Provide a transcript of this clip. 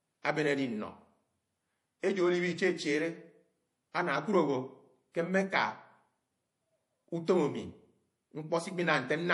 àbén àli-nnó, ejo àliwe ihéchidé, aná akúd àwo ké mmè ká ùfóm amì, nkpò sikpina nté anám